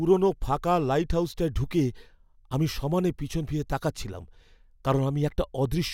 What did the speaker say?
পুরনো ফাঁকা লাইটহাউজটায় ঢুকে আমি সমানে পিছন ফিরে তাকাচ্ছিলাম কারণ আমি একটা অদৃশ্য